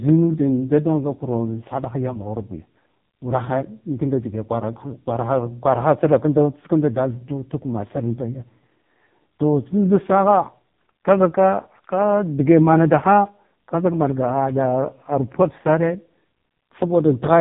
dada ngakur thaɗam mghurbi uɗakhe nikanda dge “kurahk kwarahatrakando tskan da dal da “tuk-tuk man thranda to tskan da sagha ka zika ka dgemangagha ka zik mangagha report sare sabodat